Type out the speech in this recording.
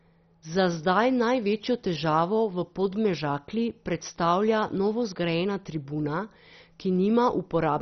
Za zdaj največjo težavo v Podmežakli predstavlja novozgrajena tribuna, ki nima uporabnega